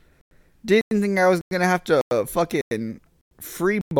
didn't think I was going to have to fucking free